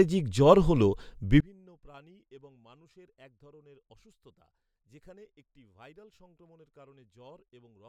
জ্বর হল বিভিন্ন প্রাণী এবং মানুষের এক ধরনের অসুস্থতা যেখানে একটি ভাইরাল সংক্রমণের কারণে জ্বর এবং